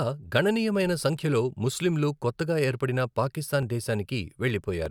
గణనీయమైన సంఖ్యలో ముస్లింలు కొత్తగా ఏర్పడిన పాకిస్థాన్ దేశానికి వెళ్లిపోయారు.